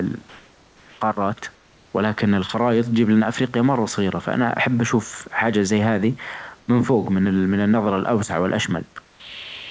ولكن الخرائط جيبلنا افريقيا مرة صغيرة فانا احب اشوف حاجة زي هذي من فوج من النظرة الاوسع والاشمل